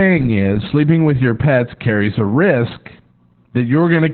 saying is sleeping with your pets carries a risk that you're going to